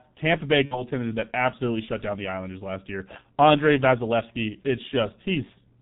Tampa Bay goaltender that absolutely shut down the Islanders last year. Andrei Vasilevskiy, it's just he's